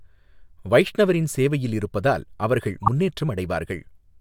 வைஷ்ணவரின் சேவையில் இருப்பதால் அவர்கள் முன்னேற்றம் அடைவார்கள்